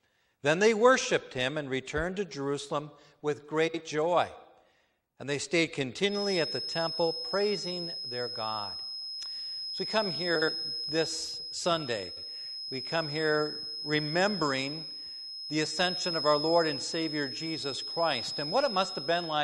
Then they worshiped him and returned to Jerusalem with great joy. And they stayed continually at the temple, praising their God. So we come here this Sunday. We come here remembering the ascension of our Lord and Savior Jesus Christ, and what it must have been like